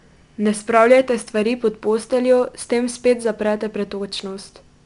Ne spravljajte stvari pod posteljo, s tem spet zaprete pretočnost.